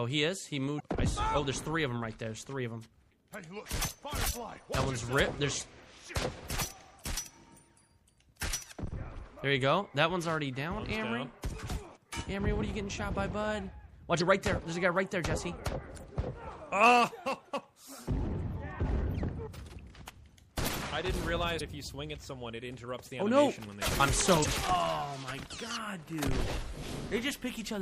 he is. He moved. oh, there's three of them right there. There's three of them. Hey, look, firefly. that one's ripped. There's there you go. That one's already down, one's Amory. Down. Amory, what are you getting shot by, bud? Watch right there. There's a guy right there, Jesse. Oh! I didn't realize if you swing at someone, it interrupts the animation oh, no. when they shoot. I'm so Oh my god, dude. They just pick each other